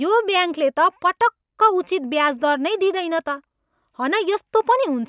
यो ब्याङ्कले त पटक्क उचित ब्याज दर नै दिँदैन त! हन यस्तो पनि हुन्छ